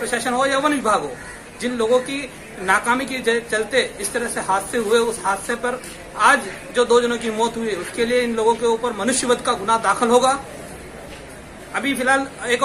प्रशासन हो या वन विभाग हो जिन लोगों की नाकामी के चलते इस तरह से हादसे हुए उस हादसे पर आज जो दो जनों की मौत हुई उसके लिए इन लोगों के ऊपर मनुष्यवध का गुना दाखिल होगा अभी फिलहाल एक